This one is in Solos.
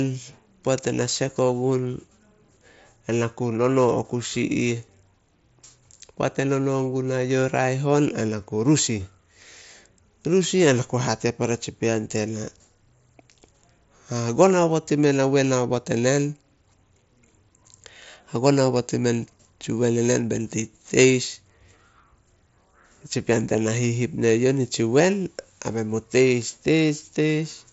Poat ena sek ogun ana ku nono o kusi ih. Poat e nono gunae youh e raeh on ai na ku rus ih. Rus ih ai na ku hate pore tsi pean tena, hagon aobot ime na wen aobot enen. Hagon aobot imeh tsi wen aobot enen benit mu teis. Tsi pean tena hihip ne youh nitsi wen, ai men mu teis- teis- teis.